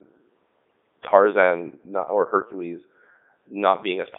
Tarzan not, or Hercules not being as